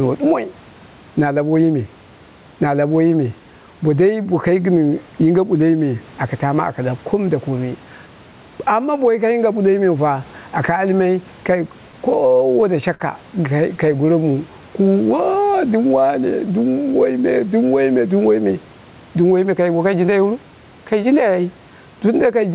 ɗumoi, na lab woiyi me, na lab woiyi me, bo da bo kai gɨn yinge ɓulloi me aka taama a lab komi da komi amma bo woi kai yinga ɓulloi mu ta aka lamai kai ko wone shaka ka kai goro mu, woo dɨm wane dɨm woiyi me, dɨm woiyi me, dɨ woiyi me, dɨm woiyi me kai woi kai